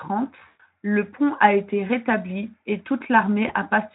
trente, le pont a été rétabli et toute l'armée a passé.